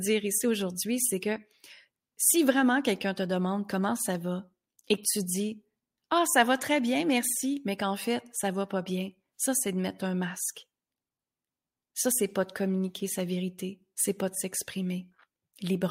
dire ici aujourd'hui, c'est que si vraiment quelqu'un te demande comment ça va et que tu dis "Ah, ça va très bien, merci", mais qu'en fait, ça va pas bien, ça c'est de mettre un masque. Ça c'est pas de communiquer sa vérité, c'est pas de s'exprimer librement.